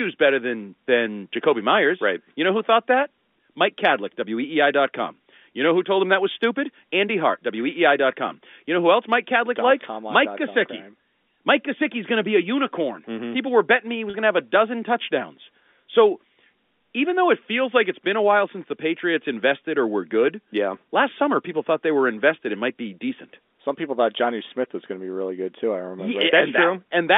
better than than Jakobi Meyers. Right. You know who thought that? Mike Kadlick, weei.com. You know who told him that was stupid? Andy Hart, weei.com. You know who else Mike Kadlick liked? Com, Mike Gesicki. Mike Gesicki's going to be a unicorn. Mm-hmm. People were betting me he was going to have a dozen touchdowns. So even though it feels like it's been a while since the Patriots invested or were good, yeah. Last summer people thought they were invested and might be decent. Some people thought Jonnu Smith was going to be really good too. I remember. Yeah, that's and true. That, and that